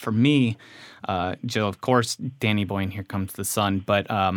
for me, uh, Jill, of course, Danny Boy and Here Comes the Sun. But um,